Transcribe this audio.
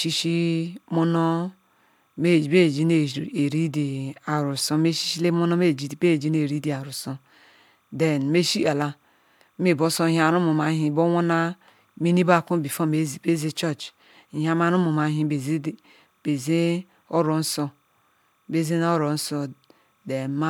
shisi monor bea ji ne re arusia be shiala mra besor hia romi a hie bewona mini biakwa beteri be ze chureh nhia rumu ahia bea ze oro nso